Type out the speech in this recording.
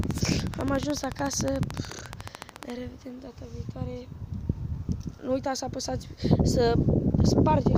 Am ajuns acasă. Ne revedem data viitoare. Nu uitați să apăsați, să spargeți